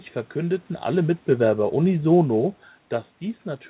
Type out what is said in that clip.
verkündeten alle Mitbewerber unisono, dass dies natürlich